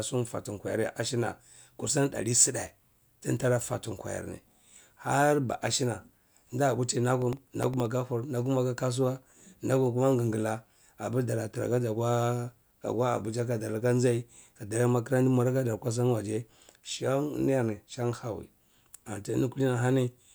suwa fati kwayiyar ashina kusan dari-side tiri tara fati kwayiyar ni har ba ashina nda puti lakum, lakum kuma aka pri lakum kuma aka hur, lakum aka kasuwa, lakum kuma gingla apir dara tara akwa dar akwa akwa abiya kadar nuhah nzai kadar ya makaranta kadar mur aka dar akwa kasan waje shan eni yar ni hawi anti eni kulinihani